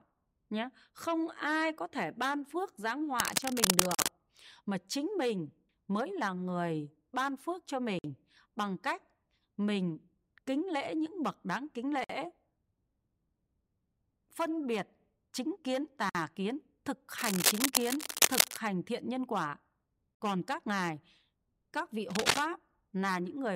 nhé không ai có thể ban phước giáng họa cho mình được mà chính mình mới là người ban phước cho mình bằng cách mình kính lễ những bậc đáng kính lễ phân biệt chính kiến tà kiến thực hành chính kiến thực hành thiện nhân quả còn các ngài các vị hộ pháp là những người